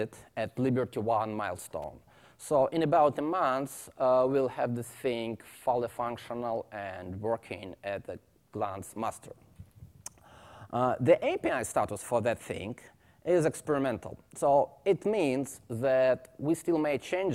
at Liberty One milestone. So in about a month, uh, we'll have this thing fully functional and working at the glance master. Uh, the API status for that thing is experimental. So it means that we still may change